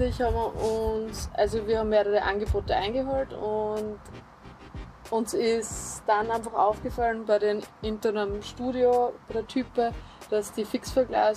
haben wir uns, also wir haben mehrere Angebote eingeholt und uns ist dann einfach aufgefallen bei den internen Studio, bei der Type, dass die Fixverglasung